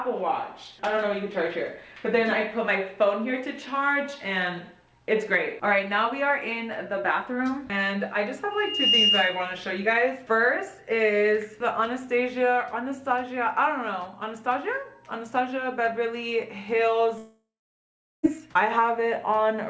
Apple Watch. I don't know what you can charge here. But then I put my phone here to charge and and it's great. All right, now we are in the bathroom and I just have like two things that I wanna show you guys. First is the Anastasia, Anastasia, I don't know, Anastasia? Anastasia Beverly Hills Freeze. I have it on